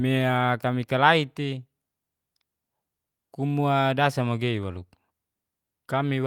Meakami kalaiti kumu'a dasa magei walo, kami